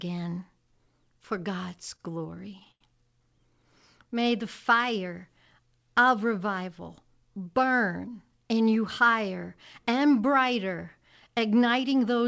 again for God's glory. May the fire of revival burn in you higher and brighter, igniting those